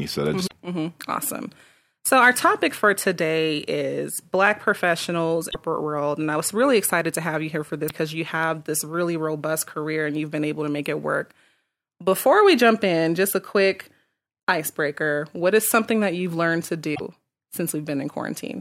So that's mm-hmm. Mm-hmm. Awesome. So, our topic for today is Black professionals corporate world. And I was really excited to have you here for this because you have this really robust career and you've been able to make it work. Before we jump in, just a quick icebreaker. What is something that you've learned to do since we've been in quarantine